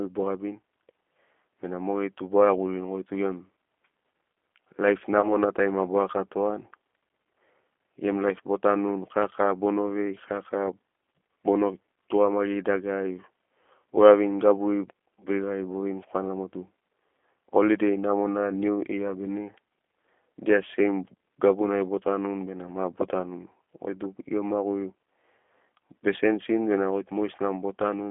bo ganini bena mogeri tu oia guirini goi tug emu laif namotai ma bo raka togani. Gemu laif botanuni karakara bona vei, karakara bono tugamagiri dagarari ouravini gaburi veigari boveini korana mo tu holiday namona new year bene dia seim gabunai botanuni bena ma botanuni goi tug emu maguri be sensini bena goi tu mogesina mo bo tanuni